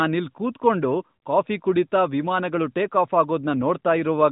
ನಾನಿಲ್ಲ್ ಕೂತ್ಕೊಂಡು ಕಾಫಿ ಕುಡೀತಾ ವಿಮಾನಗಳು ಟೇಕಾಫ್ ಆಗೋದ್ನ ನೋಡ್ತಾ ಇರುವಾಗ